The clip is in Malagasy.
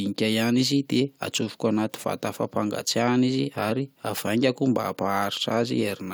ihany izy de atsofoko anaty vata fampangatsiahina izy ary havaingako mba hampaharitra azy eo amin'ny